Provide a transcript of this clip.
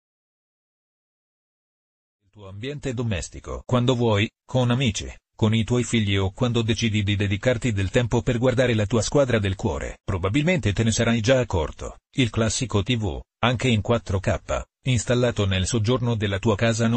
l'emozione cinematografica nel comfort del tuo ambiente domestico. Quando vuoi, con amici, con i tuoi figli o quando decidi di dedicarti del tempo per guardare la tua squadra del cuore. Probabilmente te ne sarai già accorto. Il classico TV anche in 4K, installato nel soggiorno della tua casa